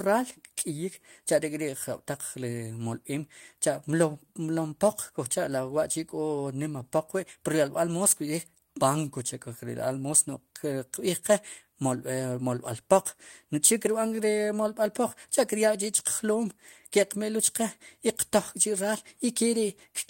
raal kk'iyik sicha' are' k'ri' jab'taq molb'eem sicha' mlow mlon poq kuj cha' la wa'chi'li k'o nima poq wi' puryolb'al moos kb'ixik banco, pur yolb'al moos no'j qb'iij qe molb'e molb'al poq, no'j che kirb'an kri molb'alpoq sicha' kiryaa chi' chiqjloom ke'q me'luul chqe qtoj k'chi' raal keri'